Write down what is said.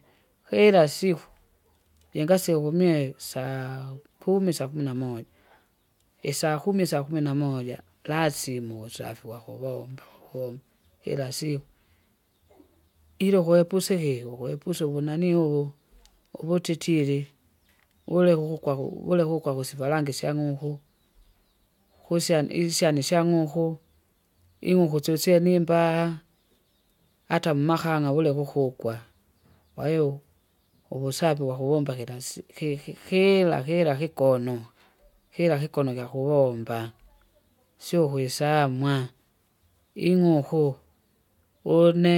kila siku, jingasiku kumie saakumi, saakumu na moja isakum, saakumi na moja, lasima uvusafi wakuvomba uvomba, ila siku. ila ukwepuse iki ukwepusa uvunanii uvu uvutitili vule vukukwaku vule vukwaku sivalanga isyang'uku. Kusyani isyani isyang'uku syosyene imbaha, ata mmahang'a vule vukukwa, kwahiyo uvusafi wakuvomba kilasi- ki- kila kila kikono, kila kikono kyakuvomba siyo kwesamwa, ing'uku, une